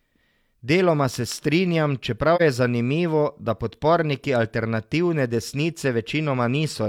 Deloma se strinjam, čeprav je zanimivo, da podporniki alternativne desnice večinoma niso